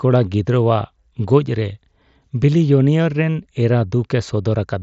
ᱠᱚᱲᱟ ᱜᱤᱫᱽᱨᱟᱹᱣᱟᱜ ᱜᱚᱡ ᱨᱮ ᱵᱤᱞᱤᱭᱚᱱᱮᱭᱟᱨ ᱨᱮᱱ ᱮᱨᱟ ᱫᱩᱠ ᱮ ᱥᱚᱫᱚᱨ ᱟᱠᱟᱫᱟ